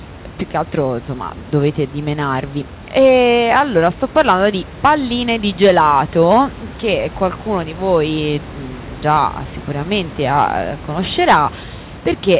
più che altro insomma dovete dimenarvi e allora sto parlando di palline di gelato che qualcuno di voi mm, già sicuramente ha, eh, conoscerà perché